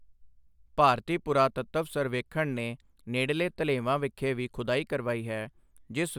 ਭਾਰਤੀ ਪੁਰਾਤੱਤਵ ਸਰਵੇਖਣ ਨੇ ਨੇੜਲੇ ਧਲੇਵਾਂ ਵਿਖੇ ਵੀ ਖੁਦਾਈ ਕਰਵਾਈ ਹੈ ਜਿਸ